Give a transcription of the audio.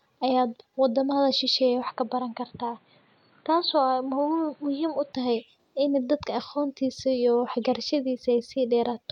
ayaad u damaaashisheeyay wax ka baran kartaa. Taasoo mu muhiim u tahay in dadka akhuntiisa iyo wax garshadiisa ay sii dheerato,